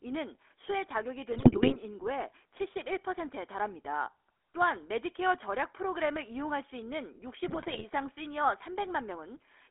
이는 수혜 자격이 되는 노인 인구의 71%에 달합니다. 또한 메디케어 절약 프로그램을 이용할 수 있는 65세 이상 시니어 300만 명은